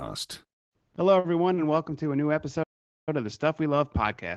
Podcast. Hello, everyone, and welcome to a new episode of the Stuff We Love podcast.